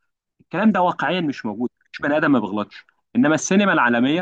الكلام ده واقعيا مش موجود مش بني آدم ما بيغلطش إنما السينما العالمية